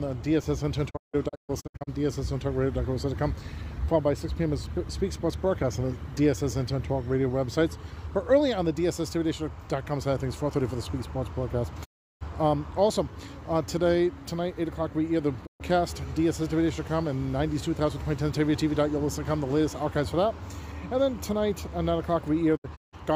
the dot dssinterntalkradio.yolos.com, followed by 6 p.m. is Speak Sports Broadcast on the DSS Talk Radio websites, or early on the com side of things, 4.30 for the Speak Sports Broadcast. Um, also, uh, today, tonight, 8 o'clock, we hear the Buddycast, DSSTVDation.com, and 92,000 TV, TV.yolos.com, the latest archives for that. And then tonight at 9 o'clock, we air the